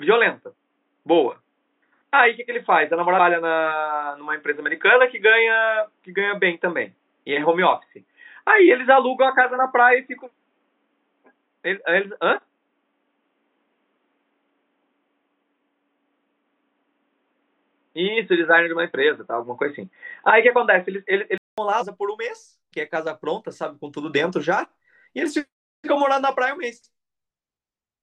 violenta. Boa. Aí o que, que ele faz? A namorada trabalha na, numa empresa americana que ganha, que ganha bem também. E é home office. Aí eles alugam a casa na praia e ficam. Eles, hã? Isso, eles saem de uma empresa, tá? Alguma coisa assim. Aí o que acontece? Eles, eles, eles vão lá casa por um mês, que é casa pronta, sabe? Com tudo dentro já. E eles ficam morando na praia um mês.